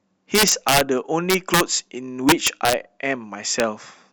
his are the only clothes in which I am myself